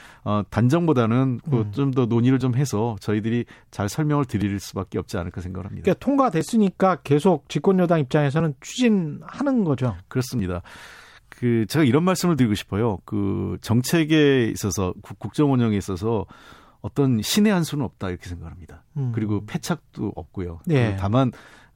어, 단정보다는 그 음. 좀더 논의를 좀 해서 저희들이 잘 설명을 드릴 수밖에 없지 않을까 생각을 합니다. 그러니까 통과됐으니까 계속 집권 여당 입장에서는 추진하는 거죠. 그렇습니다. 그 제가 이런 말씀을 드리고 싶어요. 그 정책에 있어서 국정 운영에 있어서 어떤 신의 한 수는 없다 이렇게 생각합니다. 음. 그리고 패착도 없고요. 네. 다만